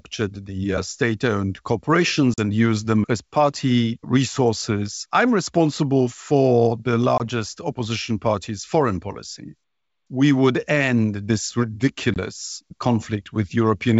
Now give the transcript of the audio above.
captured the uh, state-owned corporations and used them as party resources. I'm responsible for the largest opposition party's foreign policy. We would end this ridiculous conflict with European